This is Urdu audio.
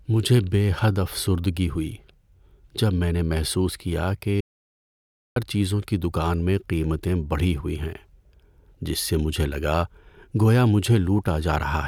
مجھے بے حد افسردگی ہوئی جب میں نے محسوس کیا کہ چیزوں کی دکان میں قیمتیں بڑھی ہوئی ہیں، جس سے مجھے لگا گویا مجھے لوٗٹا جا رہا